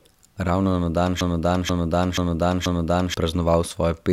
Ravno na dan praznoval svojo